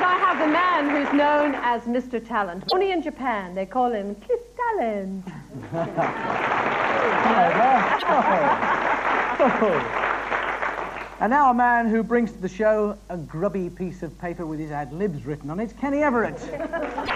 I have the man who's known as Mr. Talent, only in Japan. They call him Kiss Talent. oh. oh. And now a man who brings to the show a grubby piece of paper with his ad libs written on it, Kenny Everett.